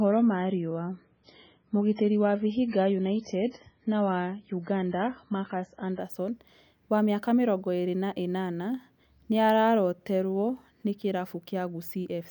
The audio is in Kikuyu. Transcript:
(Mohoro ma Riũa) Mũgiteri wa Vihiga United na wa Ũganda, Marcus Anderson, wa mĩaka mĩrongo ĩĩrĩ na ĩnana, nĩ araroteruo ni kĩlafu kĩa Gusii